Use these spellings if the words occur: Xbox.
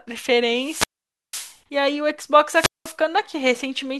preferência. E aí o Xbox ficando aqui. Recentemente